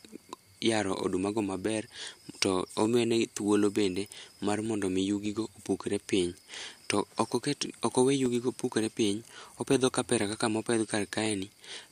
yaro oduma go maber to omede thuolo bende mar miyo yugi go opukre piny. To ok oket, okowe yugigo pukre piny, opedho kapera kaka mopedh kar kae ni